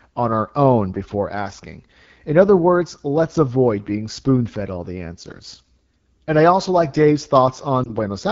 on our own before asking. In other words, let's avoid being spoon fed all the answers. And I also like Dave's thoughts on Buenos